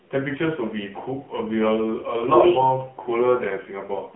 temperatures will be cool will a lot more cooler than Singapore